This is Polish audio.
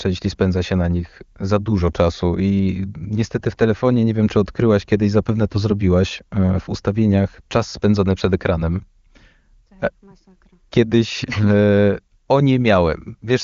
jeśli spędza się na nich za dużo czasu. I niestety w telefonie, nie wiem czy odkryłaś kiedyś, zapewne to zrobiłaś, e, w ustawieniach czas spędzony przed ekranem. Tak, e, masakra. Kiedyś o nie miałem. Wiesz